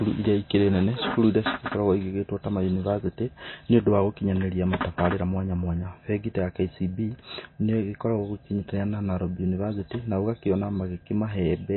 iria ikĩrĩ nene, cukuru iria cigĩkoragwo igĩgĩtwo ta mayunivathĩtĩ, nĩũndũ wa gũkinyanĩria matabarĩra mwanya mwanya, bengi ta ya KCB nĩyo ĩgĩkoragwo ĩkĩnyitanĩra na cukuru ta ya Nairobi university na ũgakĩona magĩkĩmahe